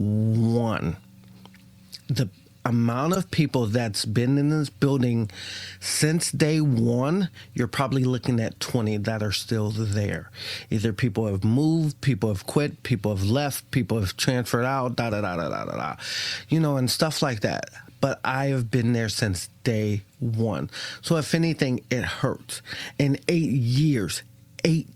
one. The amount of people that's been in this building since day one, you're probably looking at 20 that are still there. Either people have moved, people have quit, people have left, people have transferred out, da da da da da da da, you know, and stuff like that. But I have been there since day one. So if anything, it hurts. In eight years, eight